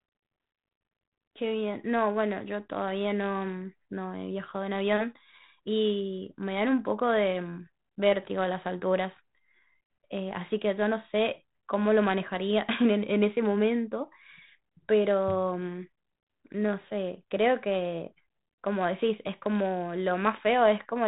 Qué bien. No, bueno, yo todavía no, mm, no he viajado en avión y me dan un poco de mm, vértigo las alturas. Eh, así que yo no sé cómo lo manejaría en, en en ese momento, pero mm, no sé, creo que, como decís, es como lo más feo, es como